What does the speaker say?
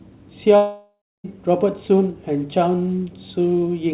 Seow Robert Soon and Chong Siew Ying